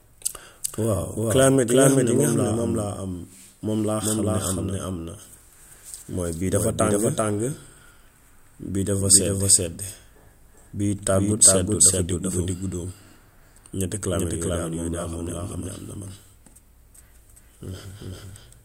Waaw kalaamet yi nga xam ne moom laa am, moom laa xam ne am na mooy; bii dafa tàng, bii dafa sedd; bii tàngut seddut dafa digg-dóomu. Ñetti kalaamet yooyu daal laa xam ni am na man.